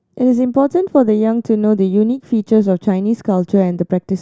is important for the young to know the unique features of Chinese culture and the practices